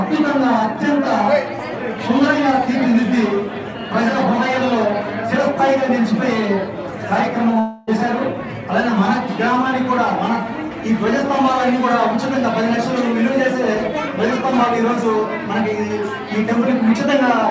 అద్భుతంగా అత్యంత సుందరంగా తీర్చిదిద్ది ప్రజల హృదయంలో చిరస్థాయిగా నిలిచిపోయే కార్యక్రమం చేశారు అలాగే మన గ్రామానికి కూడా మన ఈ ధ్వజస్తంభాలన్నీ కూడా ఉచితంగా పది లక్షలు విలువ చేసే ధ్వజస్తంభాలు ఈరోజు మనకి ఈ టెంపుల్కి ఉచితంగా